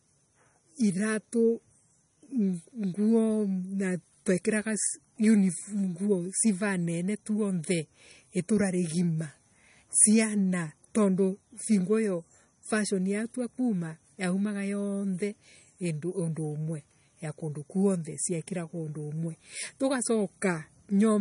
iratu nguo. na twekiraga yuo Nguo civanene tuonthe itura rigima ciana tondu vingo iyo fashion yatuakuma. yaumaga yaonthe undu umwe ya kundu kwuonthe ciekiragwa undu umwe. Tugacoka nyomba